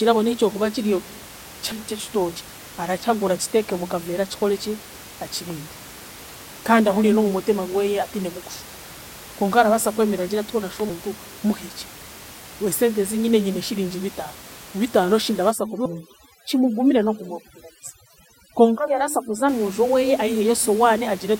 ekirabo nahi kyokuba kiri ekihagu ky'ekitookye, arakihagura akiteeke mukaveera akikoreki, akireete kandi ahuriire n'omumutiima gweye atiinemu kushwara konka arabaasa kwemerera agire ati hoonashi omuntu muheki? Esente zinyine nyine shiringi bitaano, bitaano shi ndabaasa kubiha omuntu? Kimugumire n'okumugumira mazima konka arabaasa kuza omunju oweeye aiheyo esowaani agireete